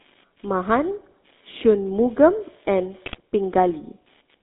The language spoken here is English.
Mahan Shunmugam and Pingali